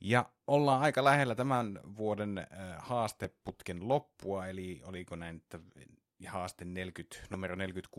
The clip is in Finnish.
Ja ollaan aika lähellä tämän vuoden äh, haasteputken loppua, eli oliko näin, että haaste 40, numero